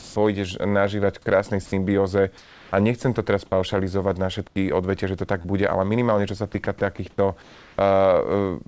spojiť, nažívať v krásnej symbióze. A nechcem to teraz paušalizovať na všetky odvete, že to tak bude, ale minimálne, čo sa týka takýchto uh,